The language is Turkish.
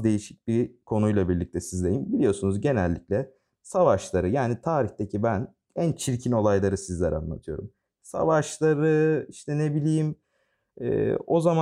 değişik bir konuyla birlikte sizleyim. Biliyorsunuz genellikle savaşları yani tarihteki ben en çirkin olayları sizlere anlatıyorum. Savaşları, işte ne bileyim e, o